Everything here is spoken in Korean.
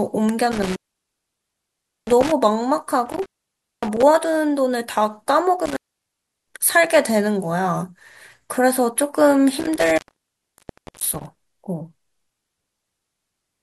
옮겼는데, 막막하고, 모아둔 돈을 다 까먹으면서 살게 되는 거야. 그래서 조금 어.